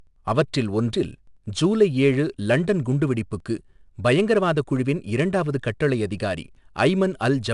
அவற்றில் ஒன்றில், ஜூலை ஏழு லண்டன் குண்டுவெடிப்புக்கு பயங்கரவாதக் குழுவின் இரண்டாவது கட்டளை அதிகாரி அய்மன் அல்